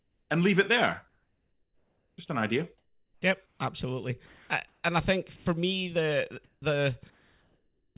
and leave it there? Just an idea. Yep, absolutely. Uh, and I think for me, the the